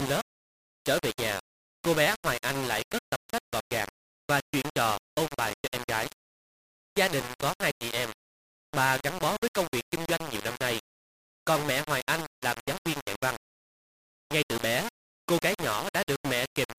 lớp, trở về nhà, cô bé Hoài Anh lại cất tập sách gọn gàng và chuyện trò ôn bài cho em gái. Gia đình có hai chị em, bà gắn bó với công việc kinh doanh nhiều năm nay, còn mẹ Hoài Anh làm giáo viên dạy văn. Ngay từ bé, cô gái nhỏ đã được mẹ kèm